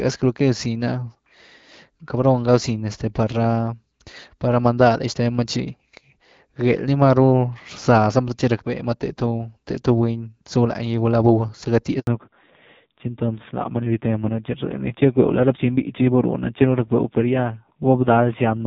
es que lo que bziny ah cabrón ga bziny este par ra-par ra mandad’e xten ma txi géhel nii máru rzaa zama txí rackbee ma te tu buny zu lany gy gulá vali zagatyez raba, txi entonces láma ni rywtema, txi rë’ny, txi gackbew lá ra bziny bítzy gy va rúhun ah txi ru rackbew, per ya, vá bdal zyan